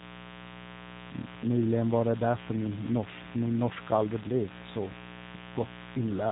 Möjligen var det derfor min nors min norsk aldri ble så godt innlært,